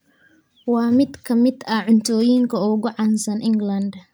Waa mid ka mid ah cuntooyinka ugu caansan England.